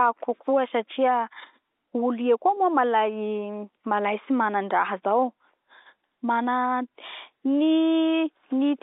tiako kokoa satria olo ia koa moa malay tsy manandraha zao mana ny